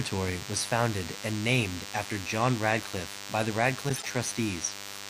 observatory was founded and named after John Radcliffe by the Radcliffe Trustees.